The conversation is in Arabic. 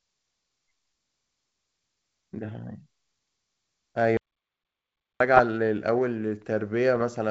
ده حقيقي. ايوه راجعه الاول للتربيه مثلا